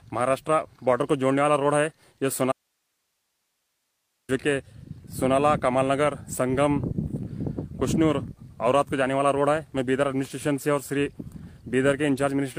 Maharashtra border को जोड़ने वाला रोड है ये सोनाली जो कि सोनाला कमाल नगर संगम कुशनूर रात को जाने वाला रोड है मैं बीदर एडमिनिस्ट्रेशन से और श्री बीदर के इंचार्ज मिनिस्टर